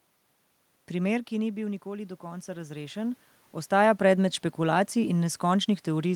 Primer, ki ni bil nikoli do konca razrešen, ostaja predmet špekulacij in neskončnih teorij